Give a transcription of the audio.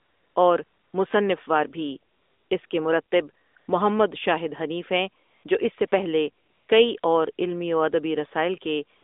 اور مصنف وار بھی اس کے مرتب محمد شاہد حنیف ہیں جو اس سے پہلے کئی اور علمی و ادبی رسائل کے